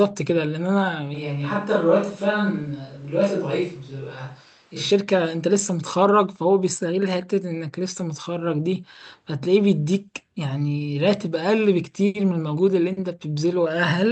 كده لان انا يعني حتى الرواتب فعلا دلوقتي ضعيفه بتبقى الشركه انت لسه متخرج فهو بيستغل حته انك لسه متخرج دي فتلاقيه بيديك يعني راتب اقل بكتير من المجهود اللي انت بتبذله اقل